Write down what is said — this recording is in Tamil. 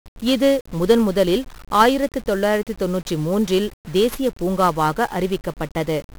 இது முதன்முதலில் ஆயிரத்து தொள்ளாயிரத்து தொண்ணூற்று மூன்றில் தேசியப் பூங்காவாக அறிவிக்கப்பட்டது.